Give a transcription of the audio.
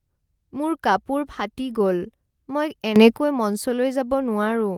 মোৰ কাপোৰ ফাটি গ'ল। মই এনেকৈ মঞ্চলৈ যাব নোৱাৰোঁ।